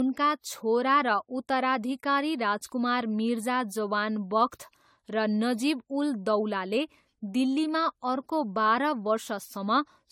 उनका छोरा र उत्तराधिकारी राजकुमार मिर्जा जवान बख्त र नजिब उल दौलाले दिल्लीमा अर्को बाह्र वर्षसम्म